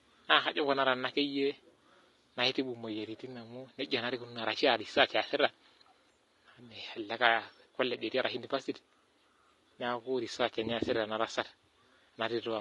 Naa kajo akeyie ekuna tona naitibu moyiaritin ashu research eesita ,elelek aa college etii ashu university, neeku research eesita ena tasatena tito